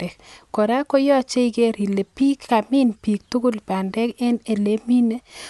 kora koyoche ikere ile kamin biik bandek eng ele imine